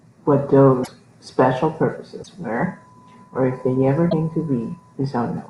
What those "special purposes" were, or if they ever came to be, is unknown.